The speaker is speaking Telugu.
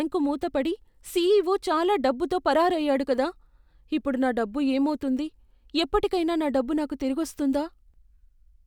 బ్యాంకు మూతపడి, సీఈఓ చాలా డబ్బుతో పరారయ్యాడు కదా, ఇప్పుడు నా డబ్బు ఏమవుతుంది? ఎప్పటికైనా నా డబ్బు నాకు తిరిగొస్తుందా?